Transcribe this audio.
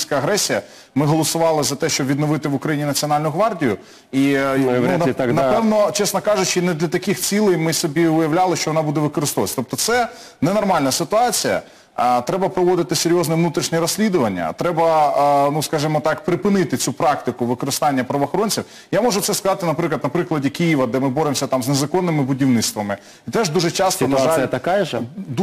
агресія, ми голосували за те, щоб відновити в Україні Національну гвардію. І е, ну, ну, на, так, напевно, чесно кажучи, не для таких цілей ми собі уявляли, що вона буде використовуватися. Тобто це ненормальна ситуація. Треба проводити серйозне внутрішнє розслідування. Треба, ну скажімо так, припинити цю практику використання правоохоронців. Я можу це сказати, наприклад, на прикладі Києва, де ми боремося там з незаконними будівництвами. І теж дуже часто ситуація на жаль, така же? дуже